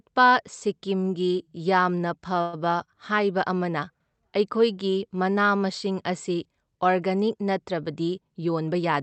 ꯆꯥꯎꯈꯠꯄ ꯁꯤꯀꯤꯝꯒꯤ ꯌꯥꯝꯅ ꯐꯕ ꯍꯥꯏꯕ ꯑꯃꯅ ꯑꯩꯈꯣꯏꯒꯤ ꯃꯅꯥ ꯃꯁꯤꯡ ꯑꯁꯤ ꯑꯣꯔꯒꯥꯅꯤꯛ ꯅꯠꯇ꯭ꯔꯕꯗꯤ ꯌꯣꯟꯕ